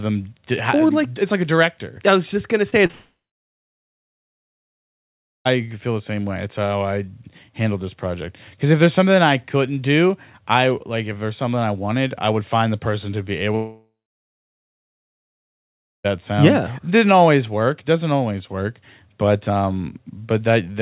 them ha- Or, like- it's like a director. I was just gonna say it's I feel the same way. It's how I handled this project. Because if there's something I couldn't do, I like if there's something I wanted, I would find the person to be able that sound. Yeah. it didn't always work. Doesn't always work. But um, but that